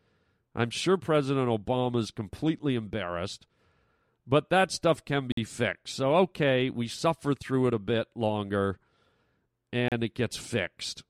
I'm sure President Obama is completely embarrassed, but that stuff can be fixed. So okay, we suffer through it a bit longer, and it gets fixed.